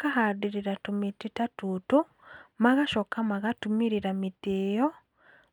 makahandĩrĩra tũmĩtĩ ta tũtũ, magacoka magatumĩrĩra mĩtĩ ĩyo